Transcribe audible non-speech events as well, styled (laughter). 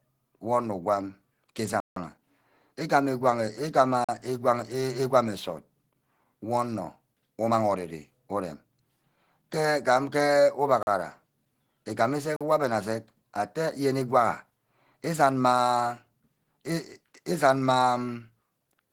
wor anor gwan ke íjagha. igama. ígama igwam nsort wor onor umag rere urem ke kam-ke ugbahara îgam īseck wor abe nna aseck yene igwaha izan ma, (hesitation)